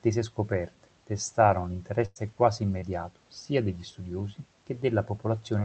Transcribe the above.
scoperte destarono l'interesse quasi immediato sia degli studiosi che della popolazione